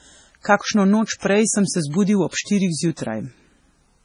Kakšno noč prej sem se zbudil ob štirih zjutraj.